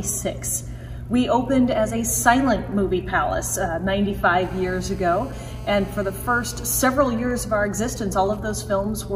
We opened as a silent movie palace uh, 95 years ago, and for the first several years of our existence, all of those films